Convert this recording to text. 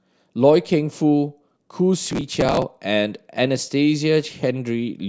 Loy Keng Foo Khoo Swee Chiow and Anastasia Tjendri